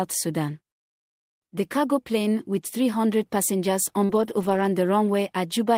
Sudan. The cargo plane with 300 passengers on board overran the runway at Juba